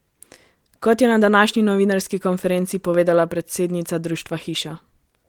Kot je na današnji novinarski konferenci povedala predsednica društva Hiša!